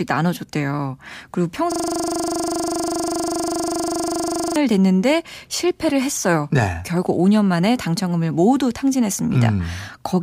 나눠줬대요. 그리고 평소에 손을 댔는데 실패를 했어요. 네. 결국 5년 만에 당첨금을 모두 탕진했습니다. 음.